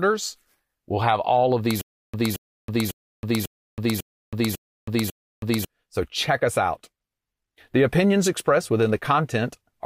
Charters, we'll have all of these So check us out. The opinions expressed within the content